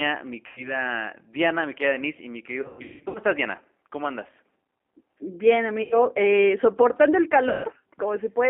mi querida Diana, mi querida Denise y mi querido Miguel. ¿Cómo estás, Diana? ¿Cómo andas? Bien, amigo. Eh, soportando el calor, como se